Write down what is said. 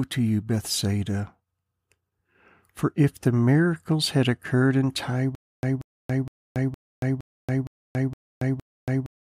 to you, Bethsaida! For if the miracles had occurred in Tyre